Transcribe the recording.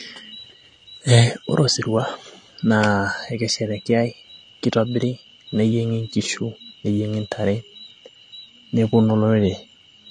ore osirua naa kisherekea, neyieng'i nkishu, neyiengi ntare, nepuonu olorere,